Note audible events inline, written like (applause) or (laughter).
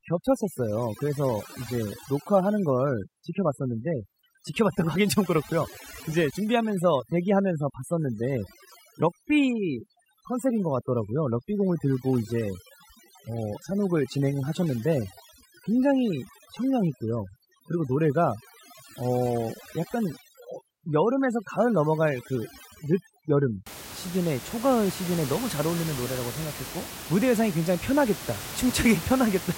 겹쳤었어요. 그래서 이제 녹화하는 걸 지켜봤었는데, 지켜봤다고 (laughs) 하긴 좀 그렇고요. 이제 준비하면서, 대기하면서 봤었는데, 럭비 컨셉인 것 같더라고요. 럭비공을 들고 이제, 어, 산옥을 진행하셨는데, 굉장히 청량했고요. 그리고 노래가, 어, 약간, 어, 여름에서 가을 넘어갈 그, 늦 여름, 시즌에 초가을 시즌에 너무 잘 어울리는 노래라고 생각했고 무대 의상이 굉장히 편하겠다 춤추기 (laughs) 편하겠다라는